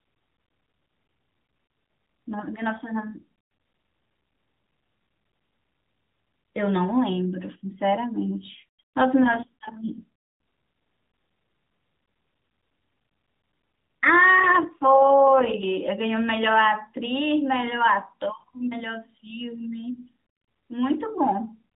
No- mil e novecentos Eu não lembro, sinceramente. Nossa, 1990. Ah, foi! Eu ganhei melhor atriz, melhor ator, melhor filme. Muito bom.